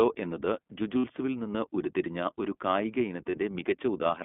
എന്നത് ജുജുത്സുവിൽ നിന്ന് ഉരുത്തിരിഞ്ഞ ഒരു കായിക ഇനത്തിൻ്റെ മികച്ച ഉദാഹരണമാണ്.